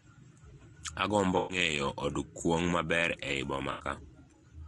Aagombo ng'eyo od kuong' maber eiy boma kaa